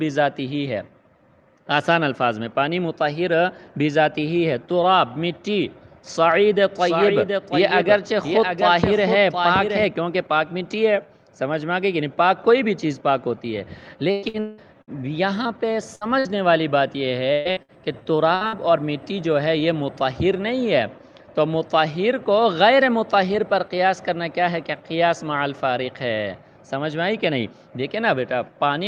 भी ज़ाती ही है आसान अल्फाज में पानी मुतहर भी ज़ाती ही है तुराब मिट्टी सईद तयब ये अगरचे ख़ुद ताहिर है पाक है क्योंकि पाक मिट्टी है समझ में आ गई कि नहीं पाक कोई भी चीज़ पाक होती है लेकिन यहाँ पे समझने वाली बात यह है कि तुराब और मिट्टी जो है ये मुतहर नहीं है तो मुताहिर को गैर मुताहिर पर क़ियास करना क्या है क्या क़ियास माल फारिक है समझ में आई कि नहीं देखिए ना बेटा पानी